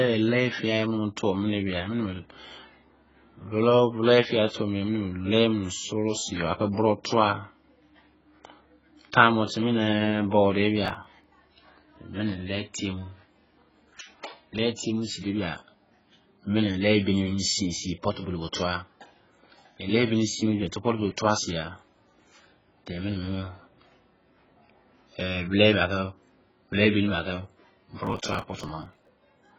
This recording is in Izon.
tulo mene. ki boro twa, le bini sin, se pot bolobo twa, mene. he bolo tua